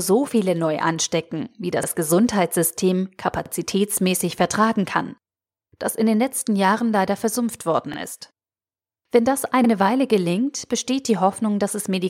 so viele neu anstecken, wie das Gesundheitssystem kapazitätsmäßig vertragen kann, das in den letzten Jahren leider versumpft worden ist. Wenn das eine Weile gelingt, besteht die Hoffnung, dass es